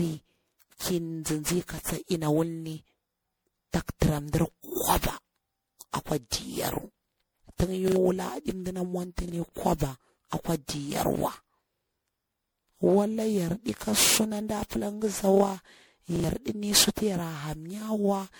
ki nzinzi katsa inna wulani ƙa tara ndar kwaba akwa di yaru, tun ya kwa wulari aɗi ndana muntini kwaba a kwa diyarwa, wala yar ɗika su natu nda pala ngazawa, yara ɗi ni sutu yara ham nyawa,